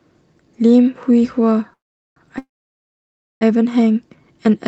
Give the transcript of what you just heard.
Lim Hwee Hua Ivan Heng and